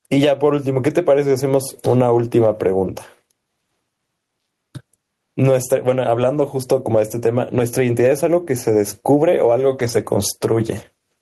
y ya por último, ¿qué te parece si hacemos una última pregunta? Nuestra, bueno, hablando justo como de este tema, ¿nuestra identidad es algo que se descubre o algo que se construye?